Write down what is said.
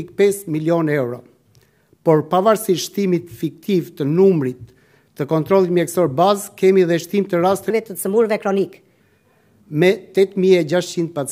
8.5 milion euro. Por pavarësi shtimit fiktiv të numrit të kontrolit mjekësor bazë, kemi dhe shtim të rasteve të të sëmurve kronik me 8.600